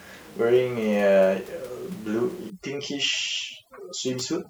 wearing a uh blue pinkish swim suit